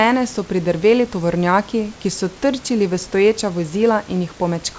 mene so pridrveli tovornjaki, ki so trčili v stoječa vozila in jih pomečkali.